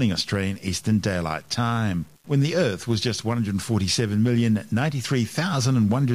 Australian Eastern Daylight Time, when the Earth was just 147,093,163